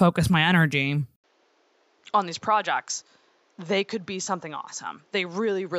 focus my energy on these projects, they could be something awesome. They really, really